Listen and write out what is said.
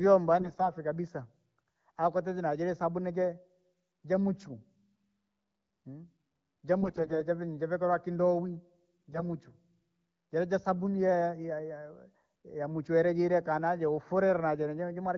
vyombo yaani safi kabisa. au kwatite najiri sabuni jee, jamuchu, jamuche je- je- jevini javekela kindouwi, jamuchu, jira ja sabuni ye- iyeiye yamuchwere jire akanajo ufulele najelejele jumo